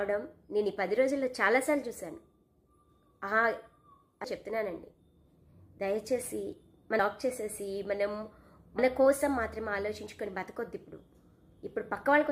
రావడం నేను ఈ పది రోజుల్లో చాలాసార్లు చూశాను ఆ చెప్తున్నానండి దయచేసి మనం బ్లాక్ చేసేసి మనం మన కోసం మాత్రమే ఆలోచించుకొని బతకొద్దు ఇప్పుడు ఇప్పుడు పక్క వాళ్ళ